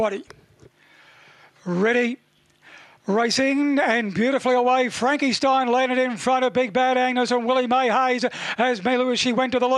quaddy. Ready, Racing and beautifully away. Frankie Stein landed in front of Big Bad Agnes and Willie Mays Hayes as Lewis she went to the